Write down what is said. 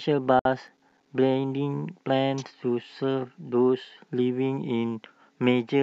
bus bridging plans to serve those living in major